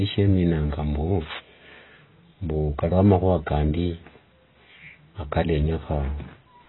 shieminanga mbu, mbu kalio makhua akalenyekha